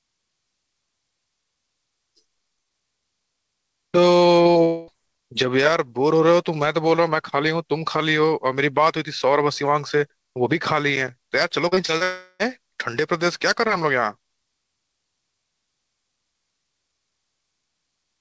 तो जब यार बोर हो रहे हो तो मैं तो बोल रहा हूँ मैं खाली हूँ तुम खाली हो और मेरी बात हुई थी सौरभ और शिवांग से वो भी खाली हैं तो यार चलो कहीं चला जाए ठंडे प्रदेश क्या कर रहे हैं हम लोग यहाँ